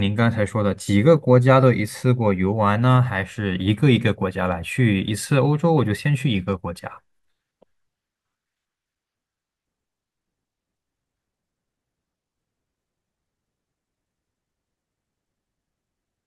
您刚才说的几个国家都一次过游玩呢，还是一个一个国家来去一次欧洲，我就先去一个国家？